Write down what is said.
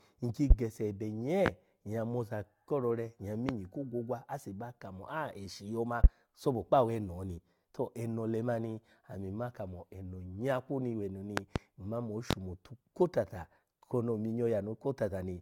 nki gese ebe nye nyya moza ko rore nyya minyi ko gwogwa ase ba kamo a-eshi yoma sobo kpa aweno ni. To eno lemani ami ma kamo eno nyakwu ni nma mo oshumotu otata koni ominyo yanu kotata ni